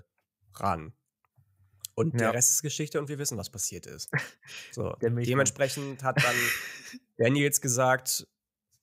ran. Und ja. der Rest ist Geschichte und wir wissen, was passiert ist. So. Dementsprechend hat dann Daniels gesagt,